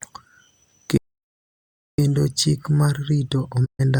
kendo Chik mar rito omenda